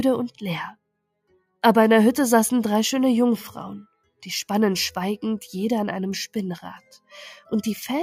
öde und leer. Aber in der Hütte saßen drei schöne Jungfrauen, die spannen schweigend jeder an einem Spinnrad, und die Fäden,